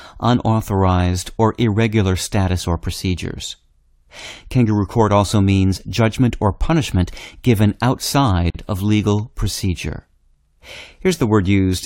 unauthorized, or irregular status or procedures. Kangaroo court also means judgment or punishment given outside of legal procedure. Here's the word used